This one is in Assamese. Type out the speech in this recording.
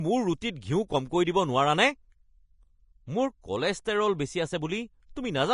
মোৰ ৰুটীত ঘিউ কমকৈ দিব নোৱাৰানে? মোৰ কলেষ্টেৰল বেছি আছে বুলি তুমি